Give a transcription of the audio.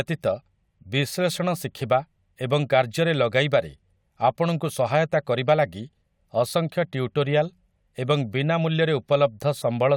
ବ୍ୟତୀତ, ବିଶ୍ଳେଷଣ ଶିଖିବା ଏବଂ କାର୍ଯ୍ୟରେ ଲଗେଇବାରେ ଆପଣଙ୍କୁ ସହାୟତା କରିବା ଲାଗି ଅସଂଖ୍ୟ ଟ୍ୟୁଟୋରିଆଲ୍‌ ଏବଂ ବିନା ମୂଲ୍ୟରେ ଉପଲବ୍ଧ ସମ୍ବଳ